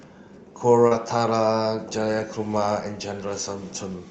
Koratala Jayakumar and